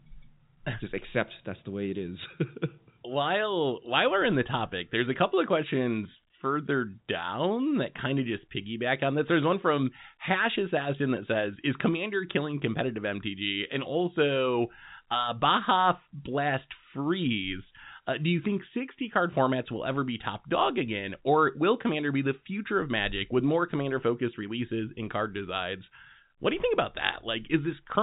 just accept that's the way it is. While while we're in the topic, there's a couple of questions further down that kind of just piggyback on this. There's one from Hash Assassin that says, Is Commander killing competitive MTG? And also, uh, Baja Blast Freeze. Uh, do you think 60 card formats will ever be top dog again? Or will Commander be the future of Magic with more Commander focused releases and card designs? What do you think about that? Like, is this current